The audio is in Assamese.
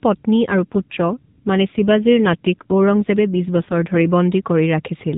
পত্নী আৰু পুত্ৰ মানে শিৱাজীৰ নাতিক ঔৰংজেবে বিছ বছৰ ধৰি বন্দী কৰি ৰাখিছিল।